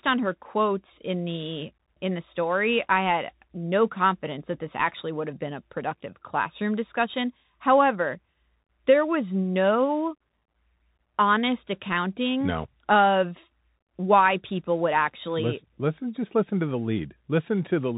on her quotes in the in the story. I had no confidence that this actually would have been a productive classroom discussion. However, there was no honest accounting no. of why people would actually listen, listen, just listen to the lead listen to the